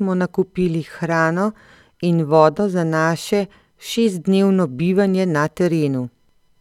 smo nakupili hrano in vodo za naše šestdnevno bivanje na terenu.